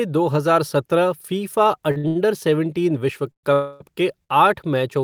दो हज़ार सत्रह फ़ीफ़ा अंडर सेवनटीन विश्व कप के आठ मैचों